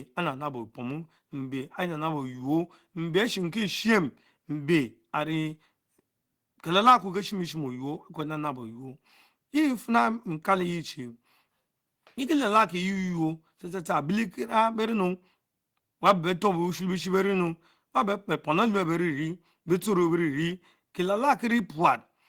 amab-nab opomni mbe anab- nab oynar, mbe anh ghimkie- Shim, mbe arie Kelala okue Kiesnimishime, Kenabnas Oymor yie fina mie Kalee yie Chie, le Kielala akieyie eywaynor, Abi le kiera, berienhu, waben ben tuobo ushu lebishi beh-vienu, beh pom leluel benèrie bitesoro bierierie Kelalah kie rie puat,